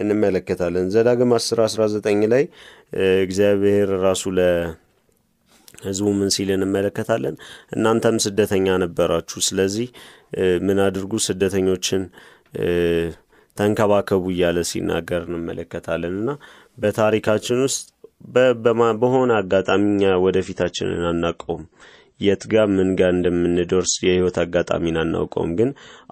እንመለከታለን። ዘዳግም 10 19 ላይ እግዚአብሔር ራሱ ለህዝቡ ምን ሲል እንመለከታለን? እናንተም ስደተኛ ነበራችሁ፣ ስለዚህ ምን አድርጉ? ስደተኞችን ተንከባከቡ እያለ ሲናገር እንመለከታለን እና በታሪካችን ውስጥ በሆነ አጋጣሚ እኛ ወደፊታችንን አናውቀውም። የት ጋ ምን ጋ እንደምንደርስ የህይወት አጋጣሚን አናውቀውም። ግን